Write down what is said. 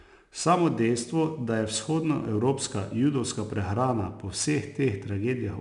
Samo dejstvo, da je vzhodnoevropska judovska prehrana po vseh teh tragedijah